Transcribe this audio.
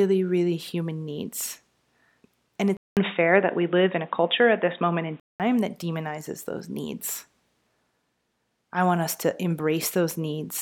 really human needs. And it's unfair that we live in a culture at this moment in time that demonizes those needs. I want us to embrace those needs